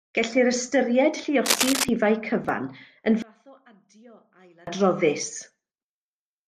Gellir ystyried lluosi rhifau cyfan yn fath o adio ailadroddus.